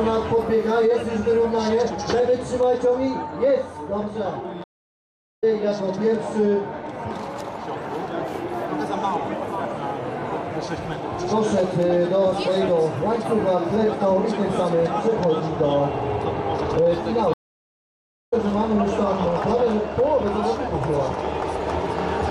podbiega, jest już wyrównanie. Lewy trzymaj ciągi. jest, dobrze. Lewy jako pierwszy. Doszedł e, do swojego łańcucha, klepnął i tym samym przychodzi do e, finału. że mamy już tam prawie połowę zawodników chyba.